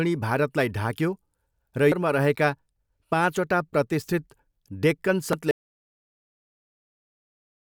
भारतलाई ढाक्यो र उत्तरमा रहेका पाँचवटा प्रतिष्ठित डेक्कन सल्तनतले